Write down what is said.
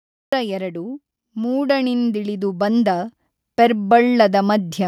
ಎರಡು ಮೂಡಣಿಂದಿೞದು ಬಂದ ಪೆರ್ಬ್ಬಳ್ಳದ ಮಧ್ಯಂ।